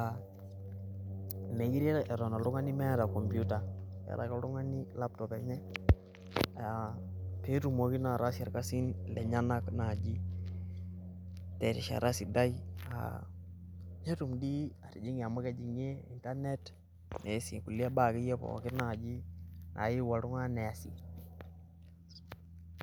mookire eton oltungani meeta kompuita, keeta oltungani laptop enye pee etum naa atasie esiai enye netum atijingie internet.